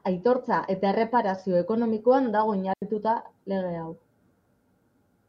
aitortza eta erreparazio ekonomikoan dago oinarrituta lege hau.